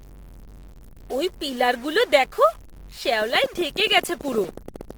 ওই পিলারগুলো দেখো। শ্যাওলায় ঢেকে গেছে পুরো।